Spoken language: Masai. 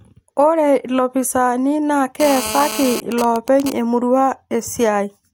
Ore ilopisaani na keesaki iloopeny' emurua esiai